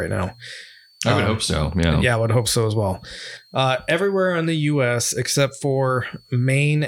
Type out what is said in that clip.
now. I would um, hope so. Yeah. Yeah, I would hope so as well. Uh, everywhere in the US except for Maine